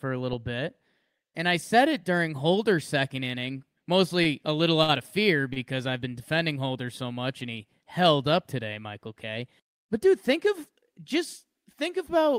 for a little bit, and I said it during Holder's second inning, mostly a little out of fear because I've been defending Holder so much, and he held up today, Michael Kay. But dude, think of just think about